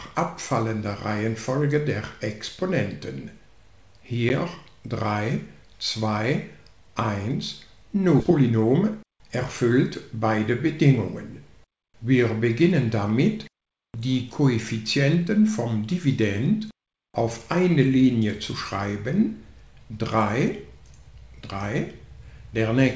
abfallender Reihenfolge der Exponenten. Hier 3, 2, 1, 0. Polynom erfüllt beide Bedingungen. Wir beginnen damit, die Koeffizienten vom Dividend auf eine Linie zu schreiben. 3, 3, der nächste